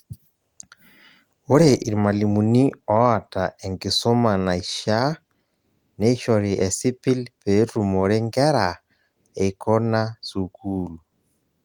Ore irmalimuni oota enkisuma naishaa, neishori esipil peetumore nkeraa eikona sukuul.